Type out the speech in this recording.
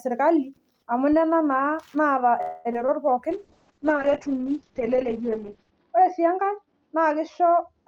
eserikali amu nena naa naata iretot pooki, naa keji pee etumi teleleki oleng' neeku kisho